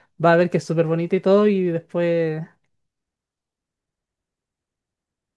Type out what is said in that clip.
va a ver que es súper bonita y todo, y después.